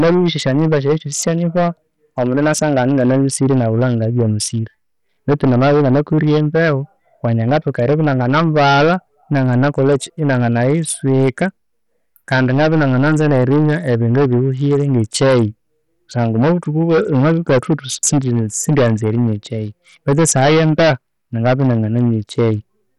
inganganalusya esyanjimba ssyayi syosi isyanyihwako omundu inalengekania nganga biribya musire beitu ngamabiribya inganakwire embeho kwanya ngathoka eribya inganga mbalha, inianganakolhaki, inianganayiswika kandi ngabya inia nganthoka erinywa ebindu ebihuhire nge chai kusangwa omwa buthuku ngamabirikwa ethuthu sindyanza erinywa e chaibeitu esha eya mbeho, ngabya inangananywa e chai.